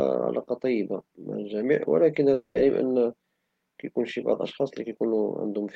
علاقة طيبة، ولكن هذا يعني يكونو بعض الأشخاص لي عندهم